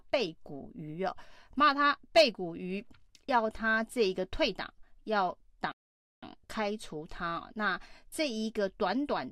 背骨鱼哦，骂他背骨鱼，要他这一个退党，要党开除他。那这一个短短